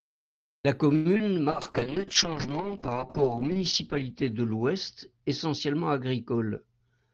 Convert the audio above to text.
La commune marque un net changement par rapport aux municipalités de l'ouest essentiellement agricoles.